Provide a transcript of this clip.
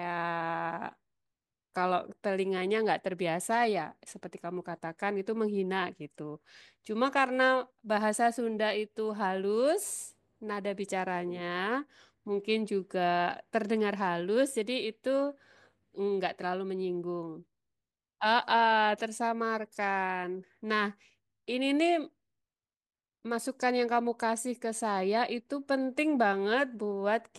kalau telinganya nggak terbiasa ya seperti kamu katakan itu menghina gitu. Cuma karena bahasa Sunda itu halus, nada bicaranya mungkin juga terdengar halus, jadi itu nggak terlalu menyinggung. Ah, ah, tersamarkan. Nah, ini nih Masukan yang kamu kasih ke saya itu penting banget buat